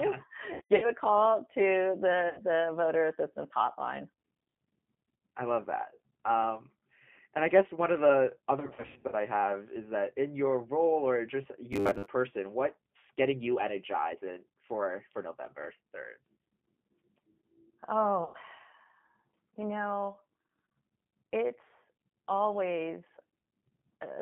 you, give a call to the the voter assistance hotline. I love that. Um, and I guess one of the other questions that I have is that in your role or just you as a person, what's getting you energized for for November 3rd? Oh, you know, it's always uh,